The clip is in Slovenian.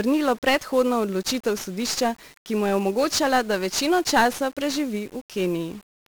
zavrnilo predhodno odločitev sodišča, ki mu je omogočala, da večino časa preživi v Keniji.